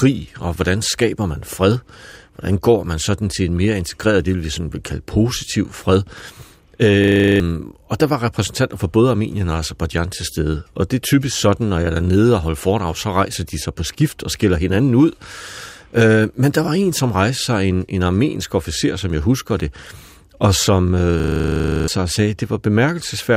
krig, og hvordan skaber man fred. Hvordan går man sådan til en mere integreret, det vi sådan vil kalde positiv fred? Øhm, og der var repræsentanter for både Armenien og Azerbaijan til stede. Og det er typisk sådan, når jeg er dernede og holder foredrag, så rejser de sig på skift og skiller hinanden ud. Øh, men der var en, som rejste sig, en, en armensk officer, som jeg husker det, og som, øh, sig og sagde, at det var bemærkelsesværdigt